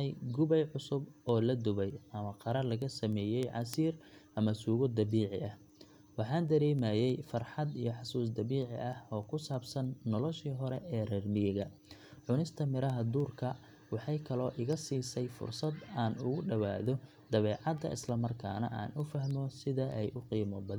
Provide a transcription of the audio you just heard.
gubay cusub oo la dubay ama qare laga sameeyay casiir ama suugo dabiici ah, waxaana dareemay farxad iyo xasuus dabiici ah oo ku saabsan noloshii hore ee reer miyiga. Cunista miraha duurka waxay kaloo iga siisay fursad aan ugu dhawaado dabeecadda, isla markaana aan u fahmo sida ay u qiimo